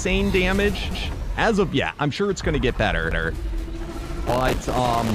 damage as of yet. Yeah, I'm sure it's going to get better. But, um,